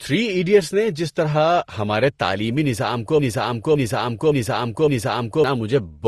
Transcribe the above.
three idiots نے جس طرح ہمارے تعلیمی نظام کو مجھے